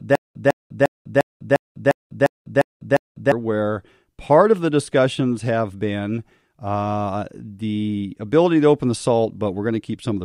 where part of the discussions have been uh, the ability to open the salt, but we're going to keep some of the